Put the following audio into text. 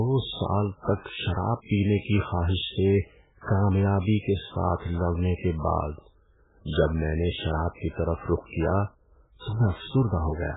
سال تک شراب پینے کی خواہش سے کامیابی کے ساتھ لڑنے کے بعد جب میں نے شراب کی طرف رخ کیا تو میں افسردہ ہو گیا۔